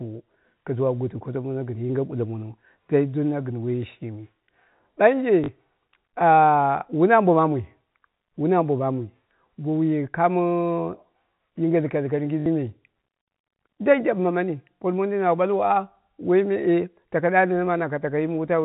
ɗuko mono gɨn yinge ɓullo mono gɨn woiyi shimi ɓanje wuni ambo maamui, wuni ambo maamui bowu ye kamoi yinge likalkatgini me dai jaɓɨma mani por mondin au ɓalwo ah tako ɗaɗi mana ka tako yimu wutauwi